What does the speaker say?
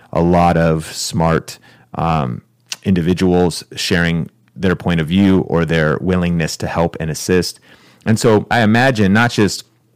a lot of smart um, individuals sharing their point of view or their willingness to help and assist. And so I imagine not just